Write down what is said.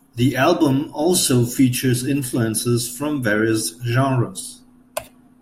The album also features influences from various genres.